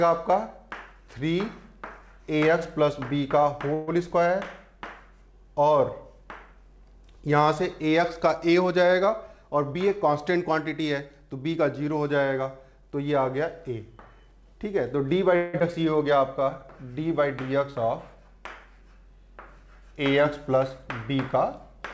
आपका थ्री ए x plus B का whole square और यहां से ए एक्स का ए हो जाएगा और बी एक कांस्टेंट क्वांटिटी है तो बी का जीरो हो जाएगा तो ये आ गया ए ठीक है तो डी बाई एक्स ये हो गया आपका d by D x of A x plus B का